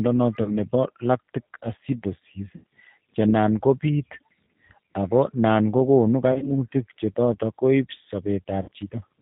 noton nebo lactic acidosis che nan kobiit ago nan kogon kaimutik che tot koib sobet ab chito